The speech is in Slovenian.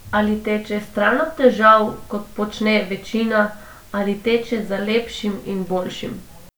Ali teče stran od težav, kot počne večina, ali teče za lepšim in boljšim?